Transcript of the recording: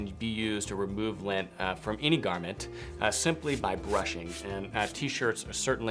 be used to remove lint uh, from any garment uh, simply by brushing, and uh, t-shirts certainly